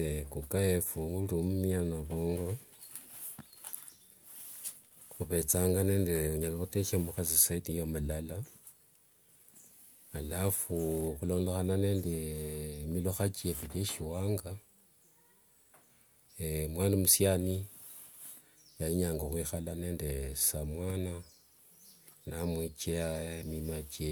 kuja wefu uli mumia nabongo khuvethanga nende e onyala khuteshia mkhasi zaidi ya mulala. Alafu khulondekhana nende milukha chiefu chieshiwanga mwana musiani yainyanga khwikhala nende samwana namwechia mima